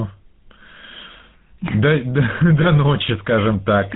до, до, до ночи, скажем так.